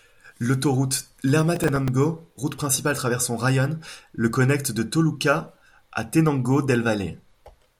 L'Autoroute Lerma-Tenango, route principale traversant Rayón, le connecte de Toluca à Tenango del Valle.